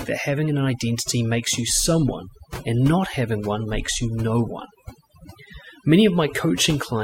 that having an identity makes you someone, and not having one makes you no one. Many of my coaching clients